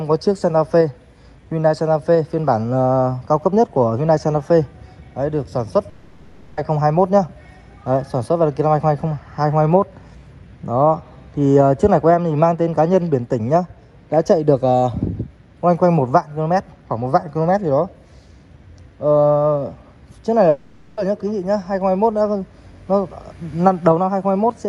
em có chiếc Santa Fe Hyundai Santa Fe phiên bản uh, cao cấp nhất của Hyundai Santa Fe Đấy, được sản xuất 2021 nhá Đấy, sản xuất và đăng ký năm 2021 đó thì uh, chiếc này của em thì mang tên cá nhân biển tỉnh nhá Đã chạy được uh, ờ, quanh quanh một vạn km Khoảng một vạn km gì đó uh, Chiếc này rồi nhá quý vị nhá 2021 đã vâng, nó, năm, Đầu năm 2021 sẽ